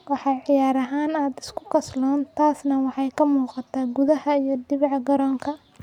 Waa ciyaaryahan aad isku kalsoon, taasna waxay ka muuqataa gudaha iyo dibadda garoonka.